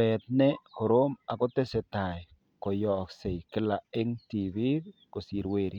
ne korom ako tesetai ko yaaksei kila eng' tibik kosir werik.